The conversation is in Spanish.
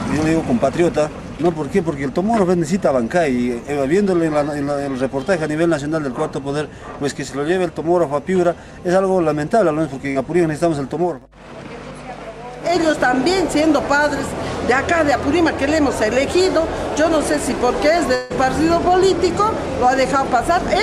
yo digo compatriota, no, ¿por qué? Porque el Tomorro necesita bancar y eh, viéndolo viéndole en, el reportaje a nivel nacional del Cuarto Poder, pues que se lo lleve el Tomorro a Piura es algo lamentable, al menos porque en Apurímac necesitamos el Tomorro. Ellos también siendo padres de acá de Apurímac que le hemos elegido, yo no sé si porque es de partido político, lo ha dejado pasar,